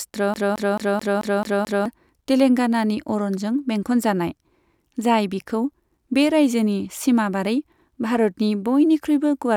तेलेंगानानि अरनजों बेंखनजानाय, जाय बिखौ बे रायजोनि सीमा बारै भारतनि बयनिख्रुइबो